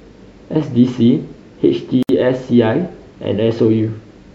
S D C H T S C I and S O U